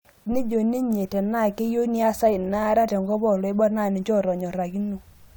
Nejo ninye tenaa keyieu niasa inaraa tenkop oloibor naa ninje oontyorakino